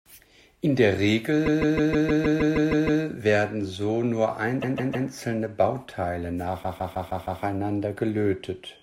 In der Regel werden so nur einzelne Bauteile nacheinander gelötet.